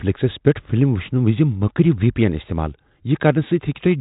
فلکسس پیٹھ فلم وٕچھنہٕ وز مہ کٔرو وی پی این استعمال۔ یہ کرنہٕ سۭتۍ ہیٚکہ تۄہہ